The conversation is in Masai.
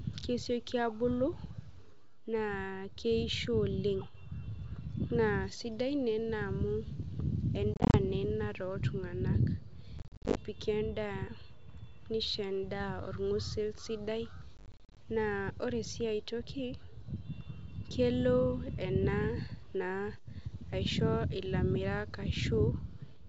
kesioki abulu na keisho oleng na sidai ena anu endaa na ena toltungani kepiki endaa neisho endaa orngusil sidai na kelo ena aisho lamirak ashu